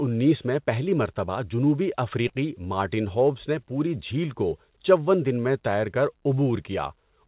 انیس میں پہلی مرتبہ جنوبی افریقی مارٹن ہوبز نے پوری جھیل کو چوّن دن میں تیر کر عبور کیا